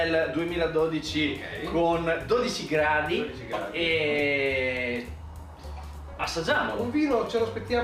bel 2012 okay. con 12 gradi. 12 gradi. E assaggiamo. Un vino ce lo aspettiamo